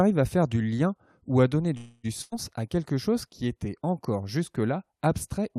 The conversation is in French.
j'arrive à faire du lien ou à donner du sens à quelque chose qui était encore jusque-là abstrait